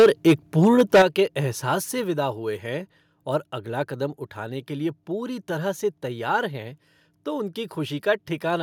एक पूर्णता के अहसाए से विदा हुए हैं और अगला कदम उठाने के लिए पूरी तरह से तैयार हैं तो उनकी खुशी का ठिकाना